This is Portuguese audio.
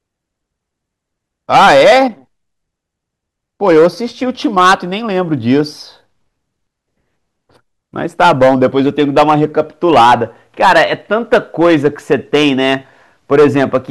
Ah, é? Pô, eu assisti Ultimato e nem lembro disso. Mas tá bom, depois eu tenho que dar uma recapitulada. Cara, é tanta coisa que você tem, né? Por exemplo, aqui